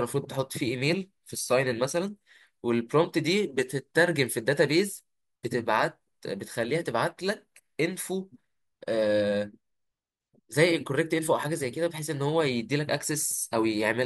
المفروض تحط فيه ايميل في الساين ان مثلا والبرومبت دي بتترجم في الداتابيز بتبعت بتخليها تبعت لك انفو آه زي انكوركت انفو او حاجه زي كده بحيث ان هو يدي لك اكسس او يعمل